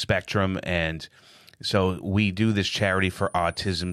spectrum and so we do this charity for autism